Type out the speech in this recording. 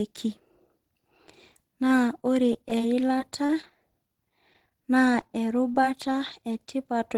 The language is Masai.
. Naa ore eilata naa erubata etipat